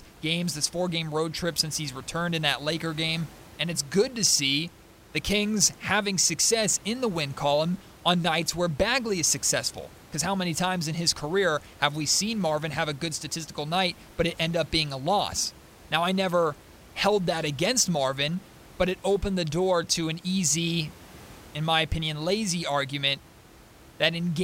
games, this four game road trip since he's returned in that Laker game. And it's good to see the Kings having success in the win column on nights where Bagley is successful. Because how many times in his career have we seen Marvin have a good statistical night, but it end up being a loss? Now, I never held that against Marvin, but it opened the door to an easy, in my opinion, lazy argument that in